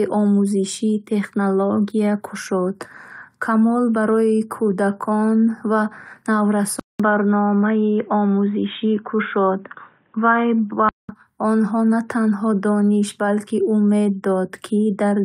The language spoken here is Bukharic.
омӯзиши технология кушод. Камол барои кӯдакон ва наврасон барномаи омузиши кушод. Вай ба онҳо на танҳо дониш, балки умед дод, ки аз